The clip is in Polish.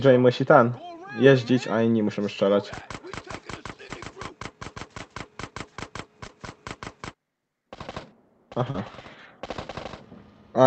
musi ten jeździć, a inni muszą strzelać. Aha. A